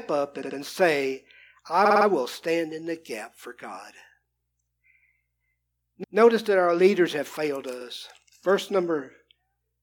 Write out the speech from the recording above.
up and say, I will stand in the gap for God. Notice that our leaders have failed us. Verse number